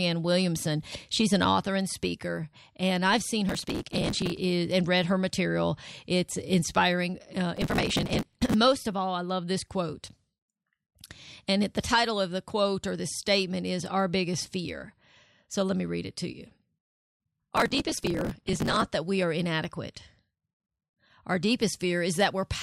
Williamson. She's an author and speaker, and I've seen her speak and she is and read her material. It's inspiring uh, information, and most of all, I love this quote. And it, the title of the quote or the statement is "Our biggest fear." So let me read it to you. Our deepest fear is not that we are inadequate our deepest fear is that we're